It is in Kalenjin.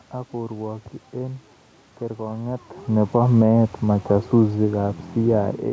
ak korwokyi eng kerkong'iet ne bo meet majasusi CIA.